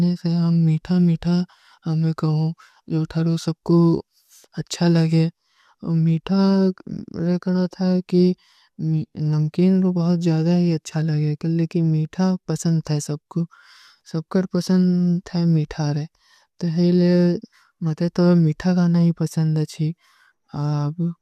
ସେ ହମ ମୀଠା ମୀଠା ହମେଂ କହୋ ଜୋ ଥାରୋ ସବକୋ ଅଚ୍ଛା ଲଗେ। ମୀଠା ନମକେନ କୋ ବହୁତ ଜ୍ଯାଦା ହୈ ଏକ ଅଚ୍ଛା ଲଗେ କଲକି ମୀଠା ପସଂଦ ଥା ସବକୋ। ସବକର ପୁସଂଦ ହୈ ମୀଠା ରହେ ତୋ ହୀଲେ ମତେ ତୋ ମୀଠା ଗାନା ହୀ ପୁସଂଦ ଅଚ୍ଛୀ ଆବୂ।